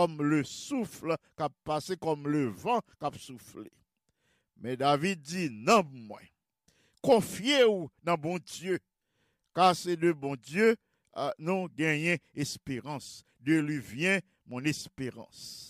comme le souffle qui a passé, comme le vent qui a soufflé. Mais David dit, non, moi, confiez-vous dans bon Dieu, car c'est de bon Dieu euh, nous gagnons espérance. De lui vient mon espérance.